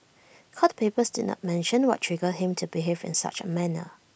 court papers did not mention what triggered him to behave in such A manner